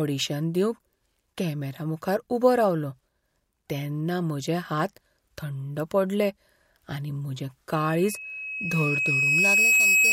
Audition दिवंक कॅमेरामुखार उबो रावलों तेन्ना म्हजे हात थंड पडले आनी म्हजें काळीज धडधडूंक लागलें सामकें.